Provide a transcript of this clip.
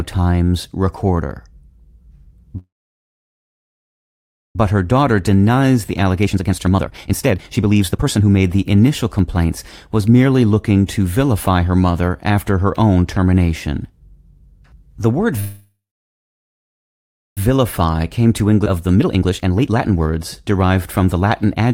Times Recorder. But her daughter denies the allegations against her mother. Instead, she believes the person who made the initial complaints was merely looking to vilify her mother after her own termination. The word vilify came to English of the Middle English and late Latin words derived from the Latin